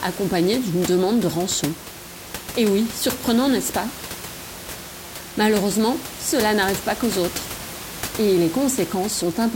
accompagné d'une demande de rançon. Et oui, surprenant, n'est-ce pas Malheureusement, cela n'arrive pas qu'aux autres. Et les conséquences sont